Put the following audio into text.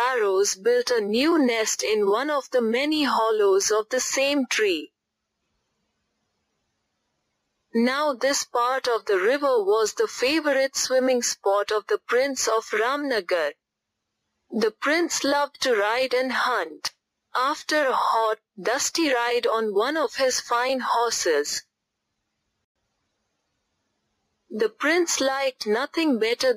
sparrows built a new nest in one of the many hollows of the same tree. Now this part of the river was the favorite swimming spot of the Prince of Ramnagar. The prince loved to ride and hunt. After a hot, dusty ride on one of his fine horses, the prince liked nothing better